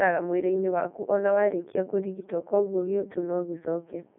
mwĩrĩinĩ waku ona warĩkia kũrigito koguo gĩũtũ no gĩcoke.